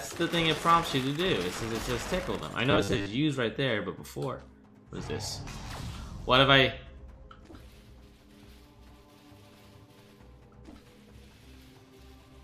the thing it prompts you to do. It says, it says tickle them. I know it says use right there, but before. What is this? What have I...